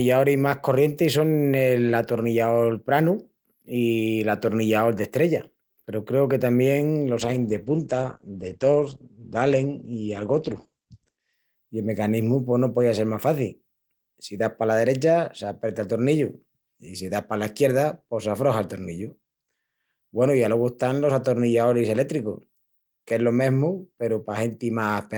más corrientis sonin el atornillaol pranu i l'atornillaol d'estrella, peru creu que tamién los ain de punta, de Torx, d'allen i algotrus. I el mecanismu pos no poía sel más faci. Si das pala derecha s'apreta el tornillu i si das pala esquierda pos s'afroxa el tornillu. Güenu, i alogu están los atornillaoris elétricus, qu'es lo mesmu peru pa genti más